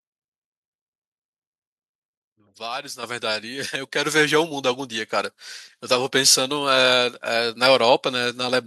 Vários, na verdade. Eu quero viajar o mundo algum dia, cara. Eu tava pensando é, é, na Europa, né? Na